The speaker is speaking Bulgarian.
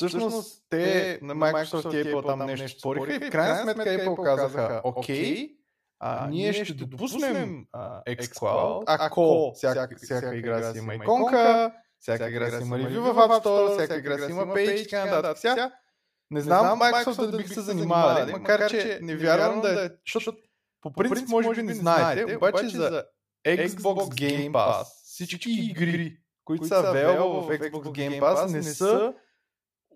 всъщност те на Microsoft и Apple там нещо спориха и в крайна сметка Apple казаха, окей, а, ние ще допуснем а, xCloud, ако всяка, всяка игра си има иконка, всяка игра си има ревю в App Store, всяка игра си има пейдж и така нататък. Сега не знам Microsoft да бих се занимавали, макар че не вярвам да е... Защото по принцип може би не знаете, обаче за Xbox Game Pass всички игри, които са available в Xbox Game Pass, не са